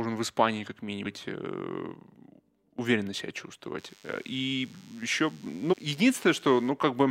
должен в Испании как минимум быть э, уверенно себя чувствовать. Э, и еще, ну, единственное, что, ну, как бы,